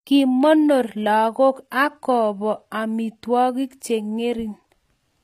kimonor lakok ak kobo amitwokik che ngring